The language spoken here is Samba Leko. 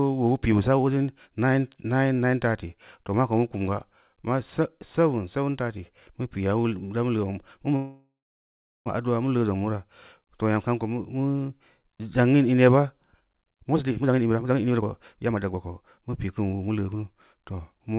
boogeu pii bu sa’ ululyen nine nine thirty, too mako mu kumga, ma seven, seven-thirty mu piya wu damu lega mu addu’a mu leu zong mura. Too, nyam kam ko neu zongin in yeba, mostly m zongin in bura in zangin in bureu ƙo yaa ma’i dagula ko mu pii keun uluu mu leu kunu too, mu